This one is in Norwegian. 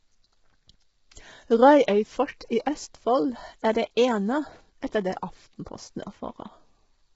Rauøy fort i Østfold er det ene , etter det Aftenposten erfarer.